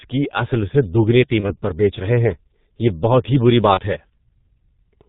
کی اصل سے دوگنی قیمت پر بیچ رہے ہیں۔ یہ بہت ہی بری بات ہے۔